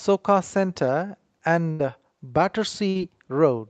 Soka Centre and Battersea Road